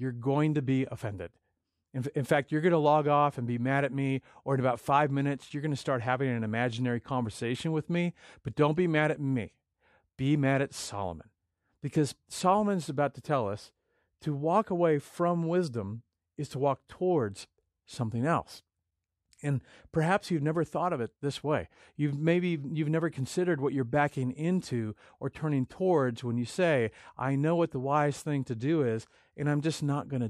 you're going to be offended. In, in fact, you're going to log off and be mad at me, or in about five minutes, you're going to start having an imaginary conversation with me. But don't be mad at me, be mad at Solomon. Because Solomon's about to tell us to walk away from wisdom is to walk towards something else. And perhaps you've never thought of it this way. You've maybe you've never considered what you're backing into or turning towards when you say, "I know what the wise thing to do is, and I'm just not going to